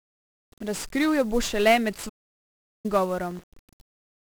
Razkril jo bo šele med govorom.